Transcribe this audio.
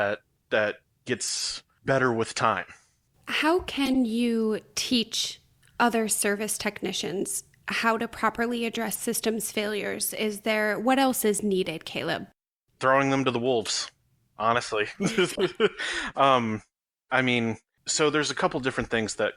that that gets better with time. How can you teach other service technicians how to properly address systems failures? Is there what else is needed, Caleb? Throwing them to the wolves honestly. um, I mean, so there's a couple different things that